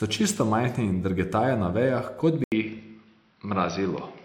čisto majhni in drgetajo na vejah, kot bi jih mrazilo.